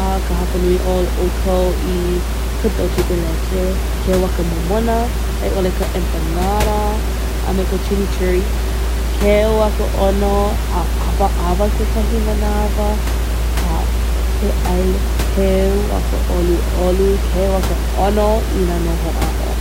ka hapa nui o ʻoukou i Docheudeleche (?) ke waka momona aiʻole ka empanada, a me ka chimee churee. Keu a ka ʻono a kapaʻawa kekahi manawa a e ʻai keu a ka ʻoluʻolu, keu a ka ʻono i nā nō hoʻaʻo.